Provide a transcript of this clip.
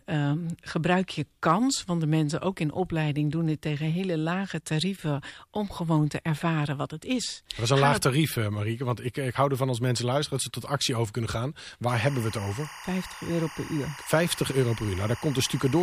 ehm, gebruik je kans. Want de mensen ook in opleiding doen dit tegen hele lage tarieven... om gewoon te ervaren wat het is. Dat is een laag tarief, eh, Marieke. Want ik, ik hou ervan als mensen luisteren dat ze tot actie over kunnen gaan. Waar hebben we het over? 50 euro per uur. 50 euro per uur. Nou, daar komt de stucadoor